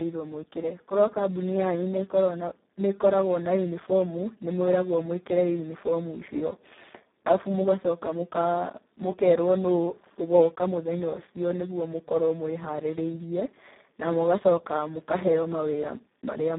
mwĩkĩre. Korwo kambuni yanyu nĩ ĩkoragwo na uniform, nĩmwĩragwo mwĩkĩre uniform icio. Arabu mũgacoka mũkerwo nũũ ũgoka mũthenya ũcio nĩgwo mũkorwo mwĩharĩrĩirie, na mũgacoka mũkaheywo mawĩra marĩa